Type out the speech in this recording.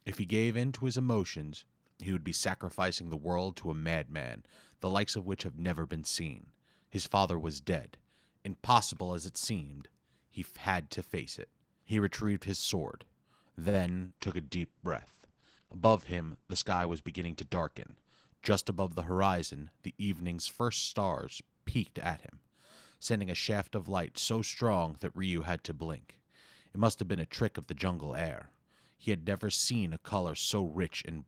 If he gave in to his emotions, he would be sacrificing the world to a madman, the likes of which have never been seen. His father was dead. Impossible as it seemed, he had to face it. He retrieved his sword, then took a deep breath. Above him, the sky was beginning to darken. Just above the horizon, the evening's first stars peeked at him, sending a shaft of light so strong that Ryu had to blink. It must have been a trick of the jungle air. He had never seen a color so rich and